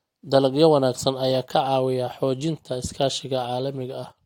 Dalagyo wanaagsan ayaa ka caawiya xoojinta iskaashiga caalamiga ah.